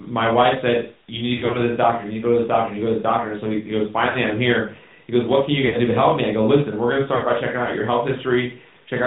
my wife said you need to go to this doctor, you need to go to this doctor, you need to go to this doctor. And so he, he goes, finally, I'm here. He goes, what can you guys do to help me? I go, listen, we're going to start by checking out your health history, check out